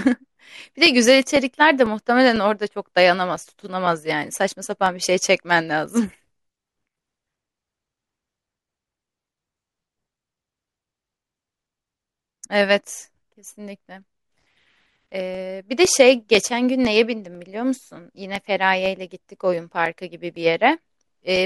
Bir de güzel içerikler de muhtemelen orada çok dayanamaz, tutunamaz yani. Saçma sapan bir şey çekmen lazım. Evet, kesinlikle. Ee, bir de şey geçen gün neye bindim biliyor musun? Yine Feraye ile gittik oyun parkı gibi bir yere. Ee,